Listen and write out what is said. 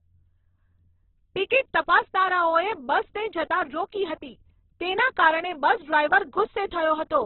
Ticket તપાસનારાઓએ બસને જતાં રોકી હતી તેના કારણે બસ ડ્રાઈવર ગુસ્સે થયો હતો.